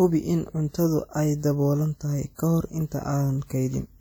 Hubi in cuntadu ay daboolan tahay ka hor inta aanad kaydin.